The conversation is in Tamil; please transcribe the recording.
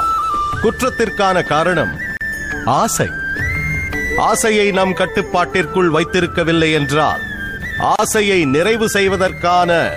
குற்றத்திற்கான காரணம் ஆசை ஆசையை நம் கட்டுப்பாட்டிற்குள் வைத்திருக்கவில்லை என்றால் ஆசையை நிறைவு செய்வதற்கான